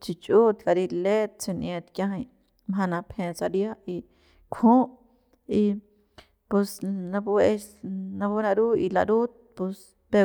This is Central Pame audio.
xichu'ut karit let se ni'at kiajay mjang napje saria y kju y pus napu es napu naru y larut pus peuk